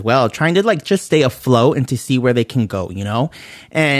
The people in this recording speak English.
well trying to like just stay afloat and to see where they can go you know and